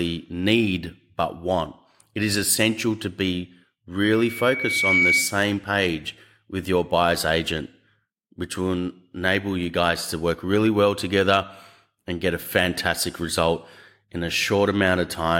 need but want? It is essential to be really focused on the same page with your buyer's agent, which will enable you guys to work really well together and get a fantastic result in a short amount of time